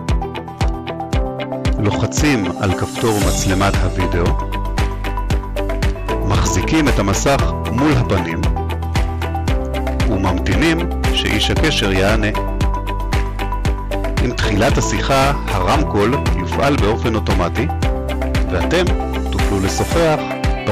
לוחצים על כפתור מצלמת הוידאו, מחזיקים את המסך מול הפנים וממתינים שאיש הקשר יענה. עם תחילת השיחה, הרמקול יופעל באופן אוטומטי, ואתם תוכלו לשוחח